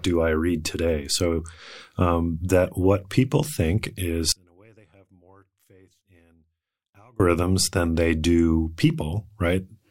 do I read today. So um, that what people think is, algorithms than they do people, right?